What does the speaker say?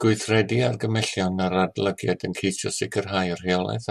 gweithredu argymhellion yr adolygiad yn ceisio sicrhau rheolaeth